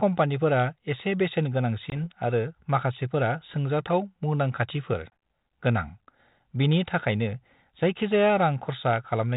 कम्पानिफोरा एसे बेसेन गोनांसिन आरो माखासेफोरा सोंजाथाव मुदांखाथिफोर गोनां, बिनि थाखायनो जायखिजाया रां खर्सा खालामनायनि